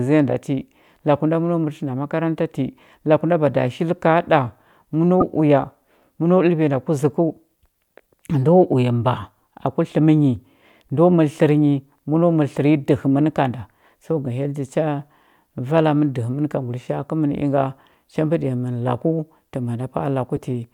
gəziya nda ti laku nda məno mərtə nda makranata ti laku nda bada shilka ɗa məno uya məno ɗəlbiya nda kuzəkəu ndo uya mbəa aku tləm nyi ndo mər tlər nyi məno mər tlər nyi dəhə mə ka nda so ga hyell cha vala mən dəhə mən ka ngulisha a kəmən inga cha mbəɗiya mən laku tə mbwa nda pa a laku ti